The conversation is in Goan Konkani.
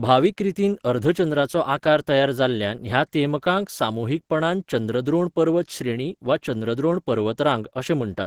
सभावीक रितीन अर्धचंद्राचो आकार तयार जाल्ल्यान ह्या तेमकांक सामुहीकपणान चंद्रद्रोण पर्वत श्रेणी वा चंद्रद्रोण पर्वतरांग अशें म्हण्टात.